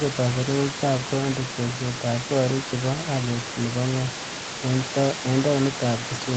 kokotoi selkalit ab kaunti tekset ab korik chebo aliet nebo ng'ony eng taunit ab kisumu.